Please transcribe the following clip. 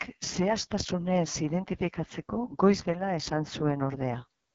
zehaztasunez identifikatzeko goiz dela esan zuen ordea.